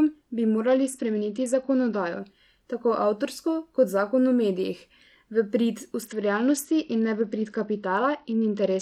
bi morali spremeniti zakonodajo, tako avtorsko kot zakon o medijih, v prid ustvarjalnosti in ne v prid kapitala in interesov